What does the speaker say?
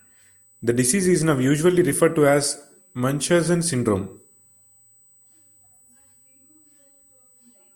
The disease is now usually referred to as Munchausen syndrome.